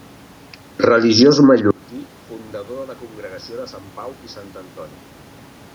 Religiós mallorquí fundador de la Congregació de Sant Pau i Sant Antoni.